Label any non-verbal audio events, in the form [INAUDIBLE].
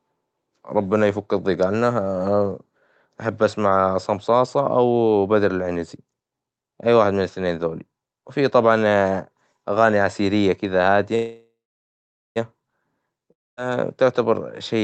ربنا يفك الظيق عنه أحب أسمع عصام صاصة أو بدر العنيسي، أي واحد من الاثنين ذولي، وفي طبعًا [HESITATION] أغاني أسيرية كدة هادية [HESITATION] تعتبر شي